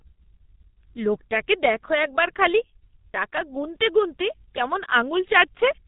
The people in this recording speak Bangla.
লোকটাকে দেখো একবার খালি। টাকা গুণতে গুণতে কেমন আঙ্গুল চাটছে।